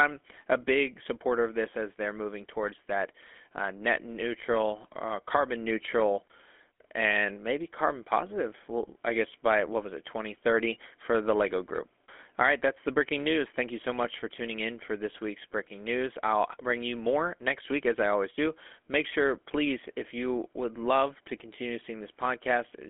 I'm a big supporter of this as they're moving towards that uh, net neutral, uh, carbon neutral, and maybe carbon positive. Well, I guess by what was it, 2030 for the Lego group. All right, that's the breaking news. Thank you so much for tuning in for this week's breaking news. I'll bring you more next week, as I always do. Make sure, please, if you would love to continue seeing this podcast,